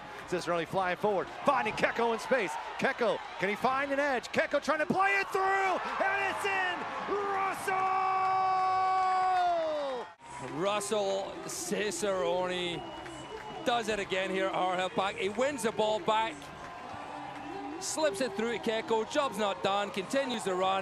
Cicerone flying forward, finding Kecko in space. Kecko, can he find an edge? Kecko trying to play it through, and it's in! Russell! Russell Cicerone does it again here at help back. He wins the ball back slips it through to job's not done, continues the run,